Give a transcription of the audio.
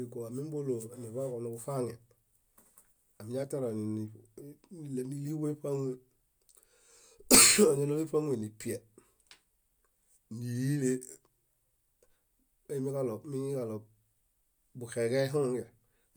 káliko ámimbolo niḃaġo niġufaŋe, amiñatiaralo níɭeniliiḃu éfaŋue. Amiñanaalo éfaŋue nipie, nírile emiġaɭo miniġaɭo buxeġe ehungen,